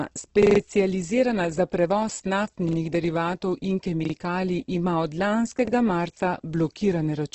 specializirana za prevoz naftnih derivatov in kemikalij, ima od lanskega marca blokirane